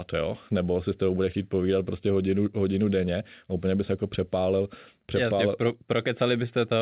jo? nebo si s tebou bude chtít povídat prostě hodinu, hodinu denně, úplně bys jako přepálil. přepálil. Jasně, pro, prokecali byste to.